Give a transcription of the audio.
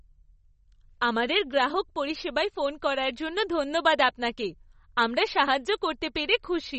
আমাদের গ্রাহক পরিষেবায় ফোন করার জন্য ধন্যবাদ আপনাকে। আমরা সাহায্য করতে পেরে খুশি।